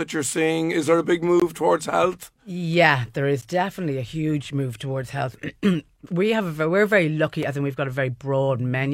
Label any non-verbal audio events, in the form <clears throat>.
that you're seeing is there a big move towards health yeah there is definitely a huge move towards health <clears throat> we have a, we're very lucky i think we've got a very broad menu